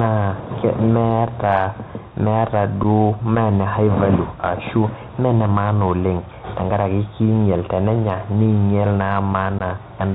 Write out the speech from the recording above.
naa meeta meeta duo mee ene high value ashuu mee ene maana oleng' tenkaraki kiinyel tenenya niinyel naa maana